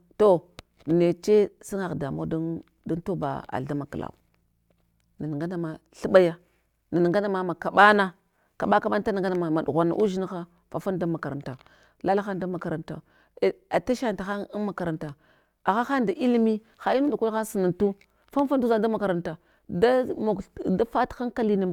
To neche sangagh damuwan dan dan toba thama klau. Nana nganama thuɓaya, nana nganama ma kaɓana, kaɓa kaɓayi tana nganama ma ɗughana udzinha, mafanl dan makaranta, lalahan dan makaranta ei atasha tahan an makaranta, aghahan nda ilmi, ha inunda kol han sununtu, fanful tudzang dan makaranta, da mog dafat hankalin